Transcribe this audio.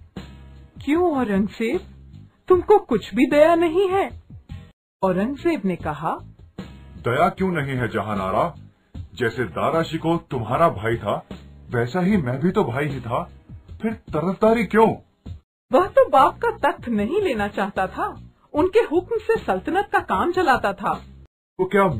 क्यों औरंगजेब तुमको कुछ भी दया नहीं है औरंगजेब ने कहा दया क्यों नहीं है जहानारा जैसे दारा शिको तुम्हारा भाई था वैसा ही मैं भी तो भाई ही था फिर तरफदारी क्यों वह तो बाप का तख्त नहीं लेना चाहता था उनके हुक्म से सल्तनत का काम चलाता था तो क्या